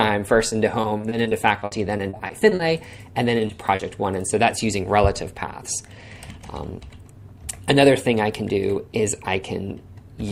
time, first into home, then into faculty, then into iFinlay, and then into project one. And so that's using relative paths. Um, another thing I can do is I can